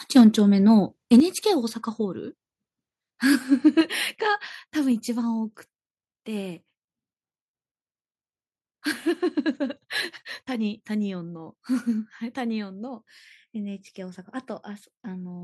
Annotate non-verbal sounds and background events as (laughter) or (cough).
町4丁目の NHK 大阪ホール (laughs) が多分一番多くって、(laughs) 谷、谷音の (laughs) はい谷音の NHK 大阪。あと、あ、そあ